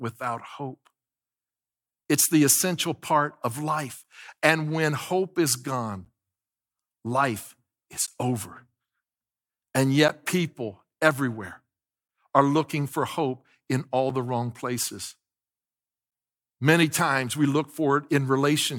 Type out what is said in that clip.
without hope. It's the essential part of life. And when hope is gone, life is over. And yet, people everywhere are looking for hope in all the wrong places. Many times we look for it in relationships